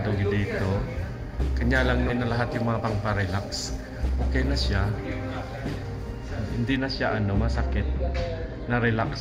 dugo-dugo dito. Kanya lang na lahat yung mga pang-relax. Okay na siya. Hindi na siya ano masakit. Na-relax.